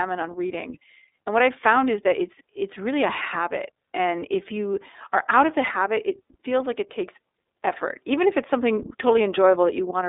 famine on reading. And what I've found is that it's it's really a habit. And if you are out of the habit, it feels like it takes effort. Even if it's something totally enjoyable that you want to